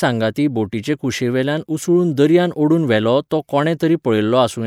जिणेसांगाती बोटीचे कुशीवेल्यान उसळून दर्यान ओडून व्हेलो तो कोणे तरी पळयल्लो आसूं